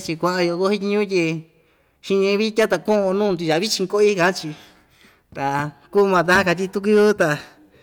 kee‑chi kua'an yo'o kusatyiñu tyi xiñi vitya ta ku'von nuu ndutya vichin ko'i ka'a‑chi ta kuu‑ma tan katyi tuku yu'u ta